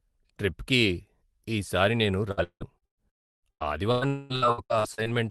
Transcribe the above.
ట్రిప్కి ఈ సారి నేను రాలేను. ఆదివారానికల్లా ఒక అసైన్మెంట్